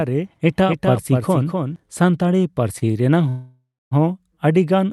ᱴᱚᱴᱷᱟᱨᱮ ᱮᱴᱟᱜ ᱯᱟᱹᱨᱥᱤ ᱠᱷᱚᱱ ᱥᱟᱱᱛᱟᱞᱲᱤ ᱯᱟᱹᱨᱥᱤ ᱨᱮᱱᱟᱜ ᱦᱚᱸ ᱟᱹᱰᱤ ᱜᱟᱱ